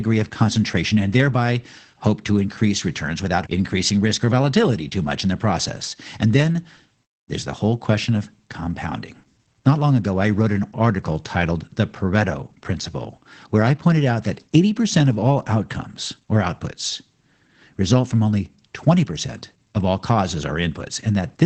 degree of concentration and thereby hope to increase returns without increasing risk or volatility too much in the process. And then there's the whole question of compounding. Not long ago, I wrote an article titled The Pareto Principle, where I pointed out that 80% of all outcomes or outputs result from only 20% of all causes or inputs, and that